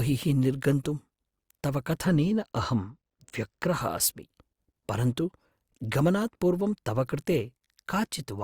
बहिः निर्गन्तुं तव कथनेन अहं व्यग्रः अस्मि, परन्तु गमनात् पूर्वं तव कृते काचित्